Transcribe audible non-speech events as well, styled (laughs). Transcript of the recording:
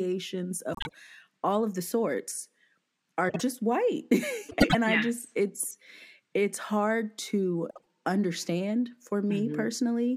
associations mm-hmm. of all of the sorts are just white (laughs) and yes. i just it's it's hard to understand for me mm-hmm. personally